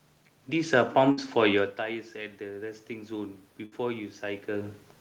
these are pumps for your tyres at the resting zone before you cycle